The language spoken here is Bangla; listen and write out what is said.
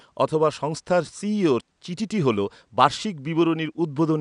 অথবা সংস্থার সিইওর চিঠিটি হল বার্ষিক বিবরণীর উদ্বোধনী